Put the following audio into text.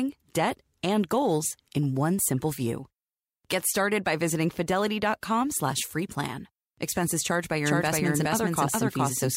debt, and goals in one simple view. Get started by visiting fidelity.com slash free plan. Expenses charged by your investments and other costs and fees associated